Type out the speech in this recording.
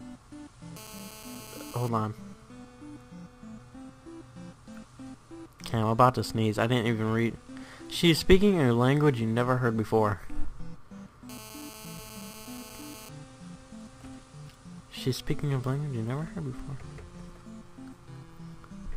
hold on. Okay, I'm about to sneeze. I didn't even read. She's speaking a language you never heard before. She's speaking a language you never heard before.